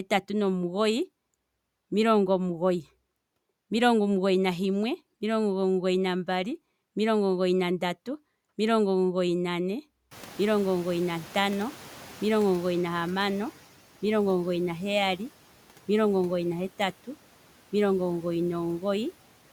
hetatu nomugoyi, omilongo omugoyi, omilongo omugoyi nahimwe, omilongo omugoyi nambali, omilongo omugoyi nandatu, omilongo omugoyi nane, omilongo omugoyi nantano, omilongo omugoyi nahamano, omilongo omugoyi naheyali, omilongo omugoyi nahetatu, omilongo omugoyi nomugoyi,